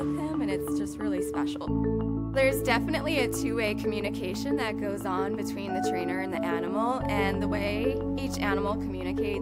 him, and it's just really special. There's definitely a two-way communication that goes on between the trainer and the animal, and the way each animal communicates